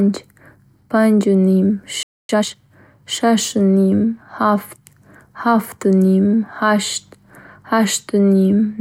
панҷним, шаш, шашним, ҳафт, ҳафтним, ҳашт, ҳаштним,